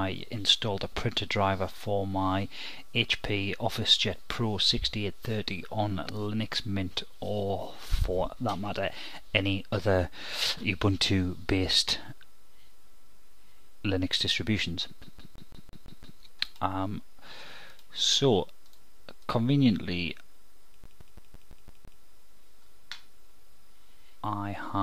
I installed a printer driver for my HP OfficeJet Pro 6830 on Linux Mint or for that matter any other Ubuntu based Linux distributions. Um, so conveniently I